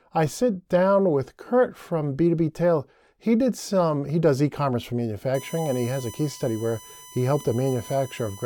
I sit down with Curt from B2B Tail. He did some, he does e commerce for manufacturing, and he has a case study where he helped a manufacturer of